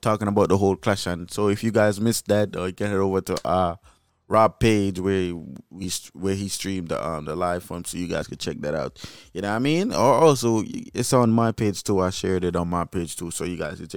talking about the whole clash. And so if you guys missed that, uh, you can head over to uh Rob Page where we where he streamed the um the live from, so you guys could check that out. You know what I mean? Or also it's on my page too. I shared it on my page too, so you guys can check